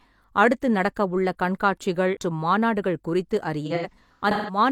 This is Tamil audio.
அடுத்து நடக்கவுள்ள கண்காட்சிகள் மற்றும் மாநாடுகள் குறித்து அறிய அந்த